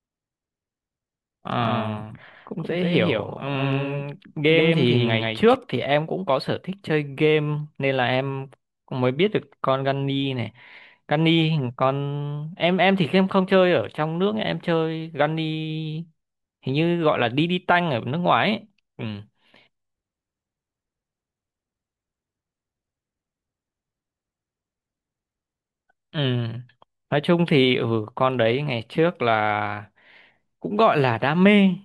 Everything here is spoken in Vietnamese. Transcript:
à, cũng dễ hiểu Ừm, game thì ngày trước thì em cũng có sở thích chơi game nên là em cũng mới biết được con Gunny này Gunny hình con em em thì em không chơi ở trong nước em chơi Gunny hình như gọi là đi đi tanh ở nước ngoài ấy. Ừ. Ừ. Nói chung thì ừ, con đấy ngày trước là cũng gọi là đam mê